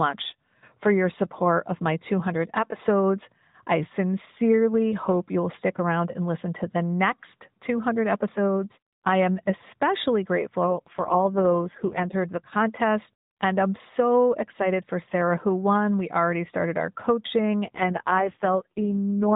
much for your support of my 200 episodes. I sincerely hope you'll stick around and listen to the next 200 episodes. I am especially grateful for all those who entered the contest. And I'm so excited for Sarah, who won. We already started our coaching, and I felt